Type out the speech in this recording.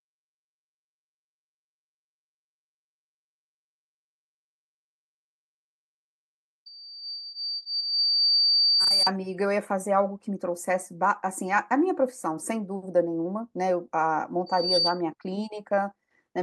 Amiga, eu ia fazer algo que me trouxesse, ba- assim, a, a minha profissão, sem dúvida nenhuma, né? Eu ah, montaria já a minha clínica, né,